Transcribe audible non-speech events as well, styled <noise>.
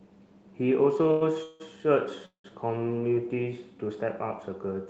he also <unintelligible> to step up securities